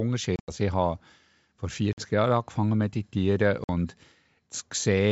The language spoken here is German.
Unterschied. Also ich habe vor 40 Jahren angefangen zu meditieren und zu sehen,